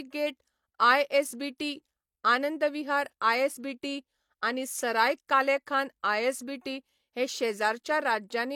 get ISBT, Anand Vihar ISBT, आनी Sarai Kale Khan ISBT हे शेजारच्या राज्यांनी